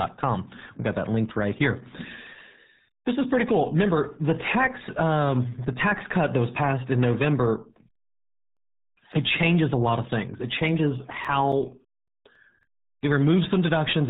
We've got that linked right here. This is pretty cool. Remember the tax um, the tax cut that was passed in November. It changes a lot of things. It changes how it removes some deductions,